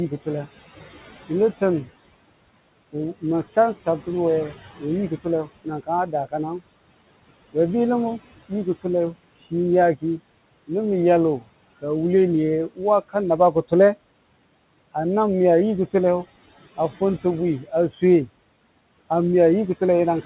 ki̱tule. yini tin mi̱ ma cha chabtu we we yi ki̱tule yi̱nang kan a dakanang. we biyilimu, yi ki̱tule chi miyaku. yinu mi̱ yalu ka wule niye wu a ka naba ki̱tule a nan miya yi ki̱tule a fun tu bwi, a swe a miya yi kutule yi̱nanag